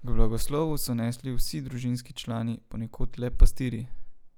K blagoslovu so nesli vsi družinski člani, ponekod le pastirji.